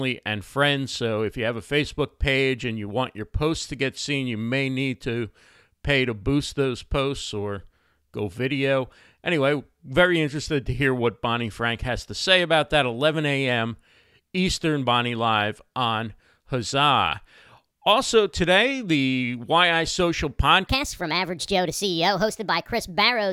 and friends. So, if you have a Facebook page and you want your posts to get seen, you may need to pay to boost those posts or go video. Anyway, very interested to hear what Bonnie Frank has to say about that 11 a.m. Eastern Bonnie Live on Huzza. Also, today, the YI Social podcast from Average Joe to CEO, hosted by Chris Barrows,